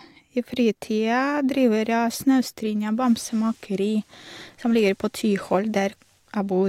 I fritida driver jeg Snaustrinda Bamsemakeri, som ligger på Tyholt, der jeg bor.